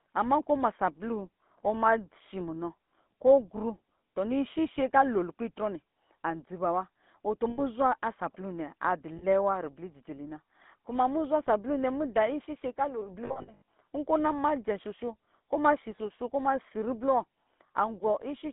Ama nkɔ ɔma sapluu kɔ ɔ ma shi munɔ ko gru tɔ nɔ ishishe kɔ alo lukpɛ itrɔ nɛ andzi ba wa wato muzwa a sapluu nɛ adɔ lɛɛ wa nbli jijili na kuma muzɔ wa a sapluu nɛ ishishe kɔ alo ribli wɔ nɛnkɔ ɔ ma jɛn shosho kɔ ɔma shiribli wɔ angɔ oshishe